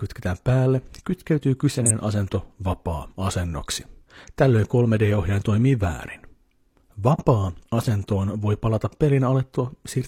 kytketään päälle, kytkeytyy kyseinen asento vapaa-asennoksi. Tällöin 3 d ohjaan toimii väärin. Vapaa-asentoon voi palata pelin alettua